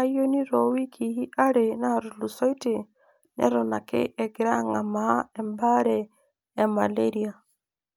inaayioni toowikii are naatulusoitie neton ake egiraa ang'amaa embaare emalaria.